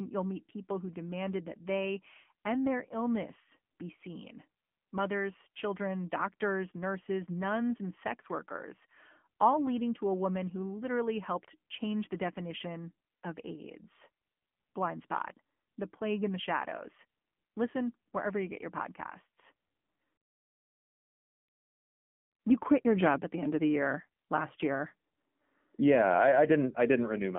you'll meet people who demanded that they and their illness be seen mothers, children, doctors, nurses, nuns, and sex workers, all leading to a woman who literally helped change the definition of AIDS. Blind Spot, The Plague in the Shadows. Listen wherever you get your podcasts. You quit your job at the end of the year last year. Yeah, I, I didn't. I didn't renew my